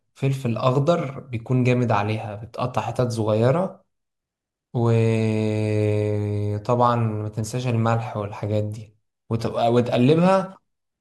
فلفل أخضر بيكون جامد عليها بتقطع حتت صغيرة وطبعا ما تنساش الملح والحاجات دي وتبقى وتقلبها